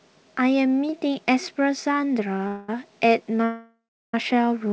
I am meeting at Marshall